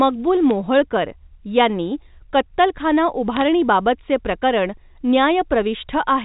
मकबूल मोहोळकर यांनी, कत्तलखाना उभारणीबाबतचे प्रकरण न्यायप्रविष्ठ आहे.